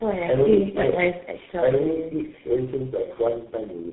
only I I only eat Swensens like one time only